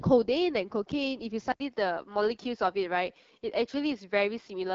codeine and cocaine if you study the molecules of it right it actually is very similar